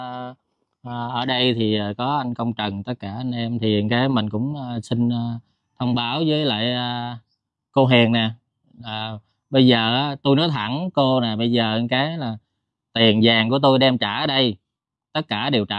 à, ở đây thì à, có anh công trần tất cả anh em thì cái mình cũng xin thông báo với lại cô hiền nè à, bây giờ tôi nói thẳng cô nè bây giờ cái là tiền vàng của tôi đem trả ở đây tất cả đều trả